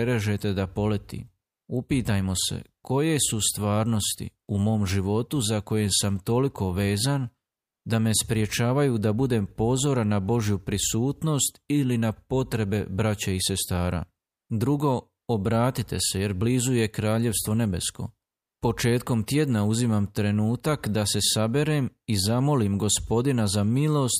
prerežete da poleti. Upitajmo se, koje su stvarnosti u mom životu za koje sam toliko vezan da me spriječavaju da budem pozora na Božju prisutnost ili na potrebe braće i sestara. Drugo, obratite se jer blizu je kraljevstvo nebesko. Početkom tjedna uzimam trenutak da se saberem i zamolim gospodina za milost